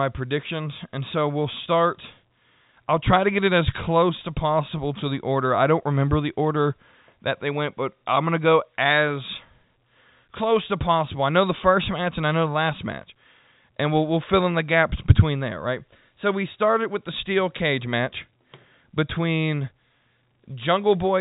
my predictions. And so we'll start. I'll try to get it as close to possible to the order. I don't remember the order that they went, but I'm going to go as close to possible. I know the first match and I know the last match. And we'll, we'll fill in the gaps between there, right? So we started with the steel cage match between Jungle Boy